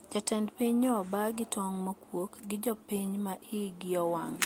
Jatend piny nyo oba gi tong` mokuok gi jo piny ma igi owang`